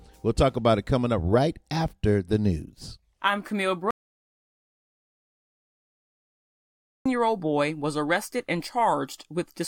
We'll talk about it coming up right after the news. I'm Camille Brooks, year old boy was arrested and charged with